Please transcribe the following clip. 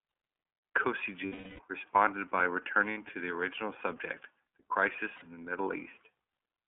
Kosygin responded by returning to the original subject; the crisis in the Middle East.